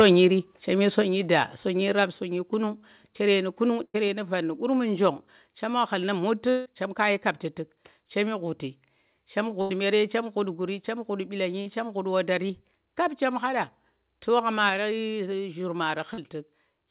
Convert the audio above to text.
sanyiri, chem yhi sonyi da, sonyi rap, sonyi kunung, chere nu̱ kunung, chere nu̱ vat, nu̱ gurmun, njong, chema khu̱l nu̱ mut tu̱k chem ka shi kapti tu̱k, chem yinggu̱ti, chem nggu̱t mere, chem nggu̱t ghari, chem nggu̱t mɓilangyi, chem nggu̱t goori, chem nggu̱t mɓilanyi, chem nggu̱t wandari kap chem hada tu̱ zamaari, khu̱l tu̱k,